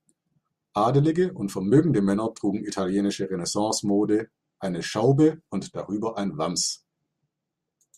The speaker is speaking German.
Adelige und vermögende Männer trugen italienische Renaissance-Mode, eine Schaube und darüber ein Wams.